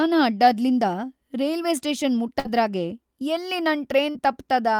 ಅಡ್ಡಾದ್ಲಿಂದ railway station ಮುಟ್ಟದ್ರಾಗೇ ಎಲ್ಲಿ ನನ್‌ ಟ್ರೇನ್‌ ತಪ್ಪತದ